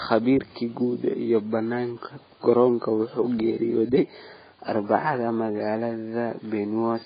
khabiir gudaha iyo bannaanka garoonka, wuxuu geeriyooday Arbacadaas magaalada Buenos